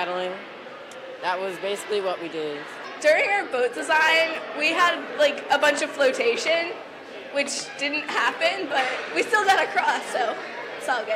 paddling. That was basically what we did. During our boat design, we had like a bunch of flotation, which didn't happen, but we still got across, so it's all good.